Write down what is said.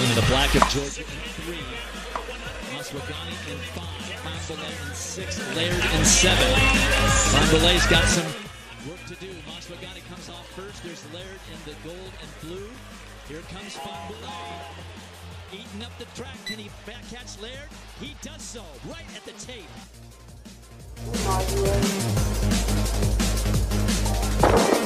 in the black of Georgia in three. Maswagani in five. Mambele in six. Laird in seven. Mambele's got some work to do. Maswagani comes off first. There's Laird in the gold and blue. Here comes Mambele. Eating up the track. Can he back catch Laird? He does so right at the tape.